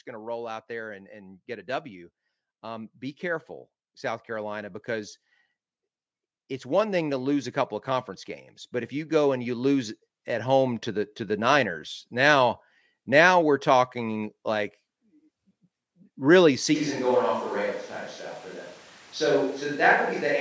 going to roll out there and, and get a W. Um, be careful, South Carolina, because it's one thing to lose a couple of conference games, but if you go and you lose at home to the to the Niners, now now we're talking like really season going off the rails type stuff for them. So so that would be the